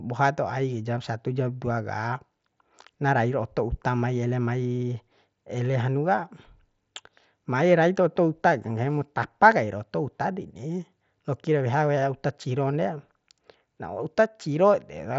boha taho ai jam satu jam dua ka na rai ro oto uta mai ele mai ele hanu ka mai rai to oto uta ka nggahimu tapa kair oto uta deni loakir weha wea uta ciron de lao uta ciro de ra